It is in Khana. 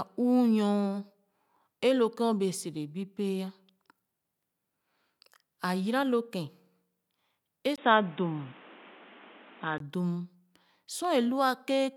uu nyo é lo kèn o bɛɛ sere ibi pěé ah a yɛra lo kèn ē sa, dum a dum sor a lua keekee